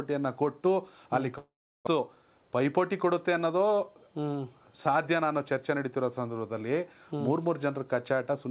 ಪೈಪೋಟಿಯನ್ನ ಕೊಟ್ಟು ಅಲ್ಲಿ ಪೈಪೋಟಿ ಕೊಡುತ್ತೆ ಅನ್ನೋದು ಸಾಧ್ಯ ನಾನು ಚರ್ಚೆ ನಡೀತಿರೋ ಸಂದರ್ಭದಲ್ಲಿ ಮೂರ್ ಮೂರ್ ಜನರ ಕಚ್ಚಾಟ